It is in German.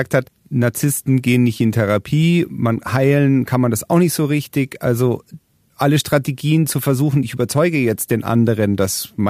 hat, Narzissten gehen nicht in Therapie, man heilen kann man das auch nicht so richtig. Also alle Strategien zu versuchen, ich überzeuge jetzt den anderen, dass